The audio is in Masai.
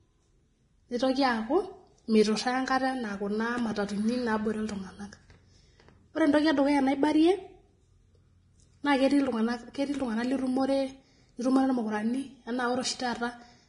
nitoki aaku mituraa enkata naa kuna matatu ni naabore iltung'anak. Ore entoki e dukuya naibarie ketii iltung'anak keti iltung'anak litumore nitumore irmukorani enaa ore oshi taata